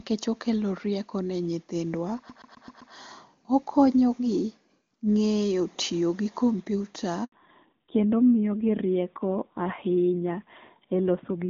nikech okelo rieko ne nyithindwa. Okonyo gi ng'eyo tiyo gi kompyuta kendo miyogi rieko ahinya e loso gik